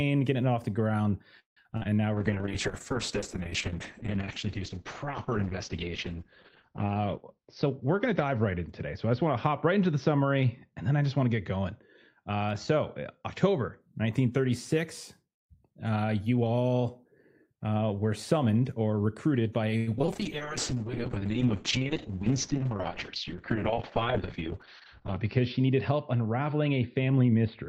getting it off the ground, uh, and now we're going to reach our first destination and actually do some proper investigation. Uh, so we're going to dive right in today. So I just want to hop right into the summary, and then I just want to get going. Uh, so, uh, October 1936, uh, you all uh, were summoned or recruited by a wealthy heiress and widow by the name of Janet Winston Rogers. She recruited all five of you uh, because she needed help unraveling a family mystery.